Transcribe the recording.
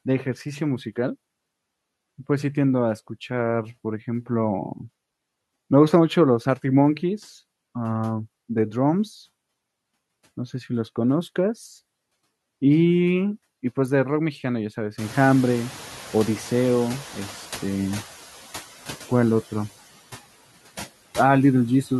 de ejercicio musical, pues sí tiendo a escuchar, por ejemplo, me gustan mucho los Arctic Monkeys, ah, The Drums, No sé si los conozcas. Y, y pues de rock mexicano, ya sabes, Enjambre, Odiseo, este, ¿cuál otro? Ah, Little Jesus,